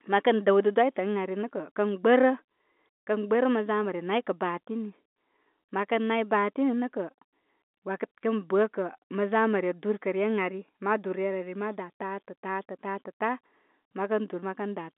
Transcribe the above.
mə kər dəwdə dwitə ən ari nə kə kən gbərə ma za mə re nay kə' batini, mə kən nay batin nə' kə' kə bə kə', mə za mə re dur kə rye ən ari. Ma dur rye ari ma daa taatə, tatə ta mə kən dur mə kən daa